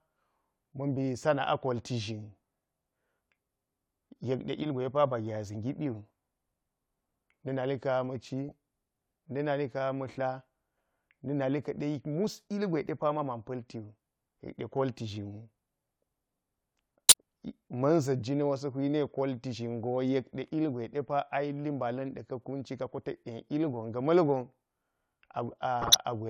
mbi sana’a gaꞌ kolti zhin. Yek de ilgwe de pa ba gyaʒi ngiɓi wu – na̱ nalika̱n – ama̱ ci – na̱ nali ka̱n ama̱ tla na̱ nali ka̱de muso ilgwe de pa ma man pa̱lti wu yek ɗe kolti zhin wu. ma̱n ʒa̱t jina̱n wo sa wulni’e kolti ʒhin go yek de ilgwe de pa a yilli mbala̱n ɗa̱ ka kunci ko ta̱k yen ilgon ga̱ ma̱l gon a gwel